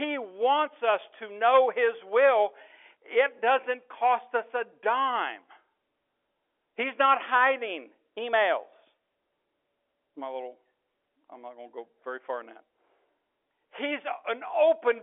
He wants us to know His will. It doesn't cost us a dime. He's not hiding emails. My little, I'm not going to go very far in that. He's an open